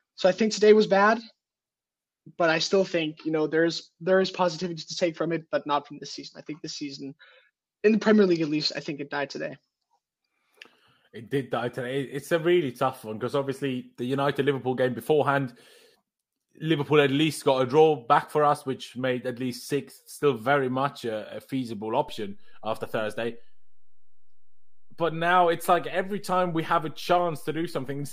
so I think today was bad, but I still think you know there's there is positivity to take from it, but not from this season. I think this season, in the Premier League at least, I think it died today. It did die today. It's a really tough one because obviously the United Liverpool game beforehand, Liverpool at least got a draw back for us, which made at least six still very much a, a, feasible option after Thursday. But now it's like every time we have a chance to do something, see